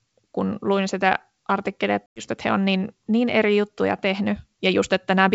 kun luin sitä artikkelia, että just, että he on niin, niin eri juttuja tehnyt, ja just, että nämä